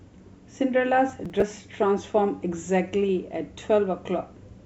Cinderella's dress transform exactly at twelve o' clock